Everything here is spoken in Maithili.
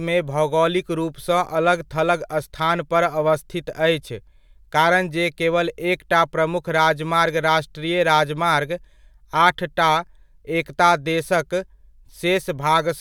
भौगोलिक रूपसँ अलग थलग स्थान पर अवस्थित अछि, कारण जे केवल एकटा प्रमुख राजमार्ग राष्ट्रीय राजमार्ग आठटा एकता देशक शेष भागसँ